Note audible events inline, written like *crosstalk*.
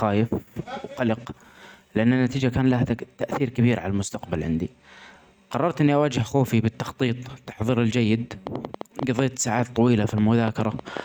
خايف *noise* قلق لاني نتيجه كامله تأ-تأثير كبير علي المستقبل عندي. قررت اني اواجه خوفي بالتخطيط والتحزير الجيد قضيت ساعات طويله في المذاكره